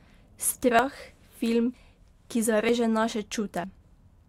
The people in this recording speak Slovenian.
Strah, film, ki zareže naše čute!